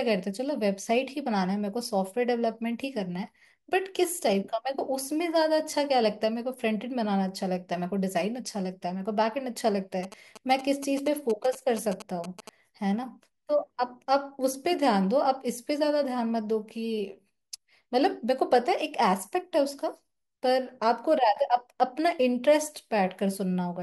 करते हो चलो वेबसाइट ही बनाना है मेरे को सॉफ्टवेयर डेवलपमेंट ही करना है बट किस टाइप का मेरे को उसमें ज्यादा अच्छा क्या लगता है मेरे को फ्रंट एंड बनाना अच्छा लगता है मेरे को डिजाइन अच्छा लगता है मेरे को बैक एंड अच्छा लगता है मैं किस चीज पे फोकस कर सकता हूँ है ना तो अब अब उस पे ध्यान दो आप इस पे ज्यादा ध्यान मत दो कि मतलब मेरे को पता है एक एस्पेक्ट है उसका पर आपको rather अप, अपना इंटरेस्ट बैठ कर सुनना होगा